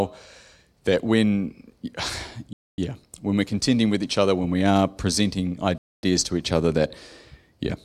that when yeah, when we're contending with each other, when we are presenting ideas to each other that yeah,